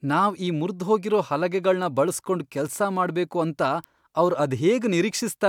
ನಾವ್ ಈ ಮುರ್ದ್ಹೋಗಿರೋ ಹಲಗೆಗಳ್ನ ಬಳ್ಸ್ಕೊಂಡ್ ಕೆಲ್ಸ ಮಾಡ್ಬೇಕು ಅಂತ ಅವ್ರ್ ಅದ್ಹೇಗ್ ನಿರೀಕ್ಷಿಸ್ತಾರೆ!